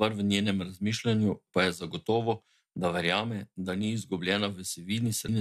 v njenem razmišljanju pa je zagotovo, da verjame, da ni izgubljena v sivini sredine